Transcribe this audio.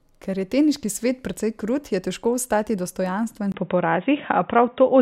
Ker je teniški svet precej krut, je težko ostati dostojanstven po porazih, a prav to